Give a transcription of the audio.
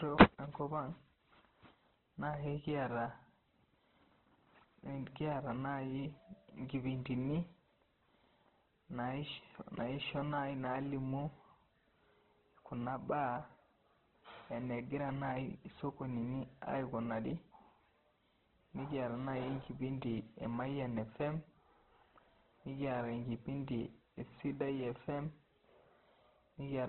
enkop ang nai kiata nkipindini naisho nai kelimu kuna baa enigira isokonini aikunari nekiata nai enkipindi naji Mayian FM nekiata enkipindi e Sidai FM nekiata